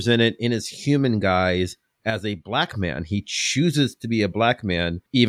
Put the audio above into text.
presented in his human guise as a black man. He chooses to be a black man, even